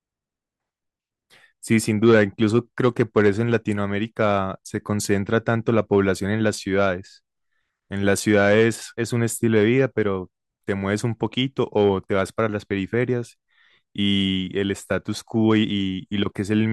sí, sin duda. Incluso creo que por eso en Latinoamérica se concentra tanto la población en las ciudades. En las ciudades es un estilo de vida, pero te mueves un poquito o te vas para las periferias y el status quo y, y- y lo que es el